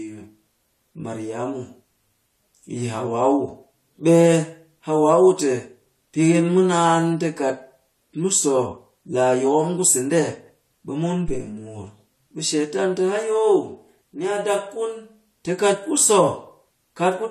maryamu, yi hawawu. Ɓe hawawu te, pikin mu naan te kat mu so laa yokom ku sende, ɓe mun pee muut. Ɓe shaitan te hayau ni a kun. Te kat ku so, kat ku